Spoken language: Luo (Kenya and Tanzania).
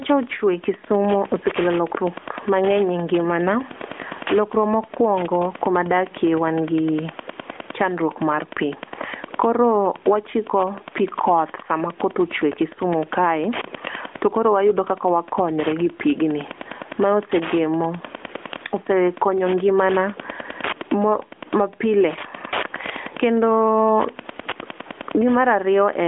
ochwe kisumu osekelo lokruok mang'eny e ngimana. Lokruok mokwongo kuma adake wan gi chandruok mar pii. Koro wachiko pii koth sama koth ochwe kisumu kae to koro wayudo kaka wakonyre gi pigni. Ma osegemo osekonyo ngimana mapile kendo . Mar ariyo en